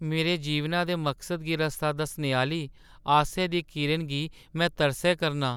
मेरे जीवनै दे मकसद गी रस्ता दस्सने आह्‌ली आसै दी इक किरणा गी में तरसै करनां